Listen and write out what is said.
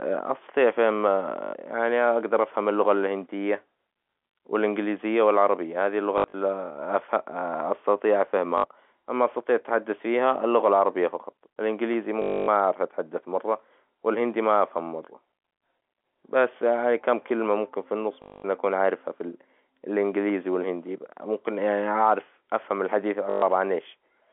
أستطيع فهم يعني أجدر أفهم اللغة الهندية والإنجليزية والعربية، هذي اللغات إللي أستطيع فهمها أما أستطيع تحدث فيها اللغة العربية فقط ،الإنجليزي ممكن ما أعرف أتحدث مرة، والهندي ما أفهمه مرة، بس كام كلمة في النص أكون عارفها في الانجليزي والهندي ممكن أعرف أفهم الحديث عبارة عن إيش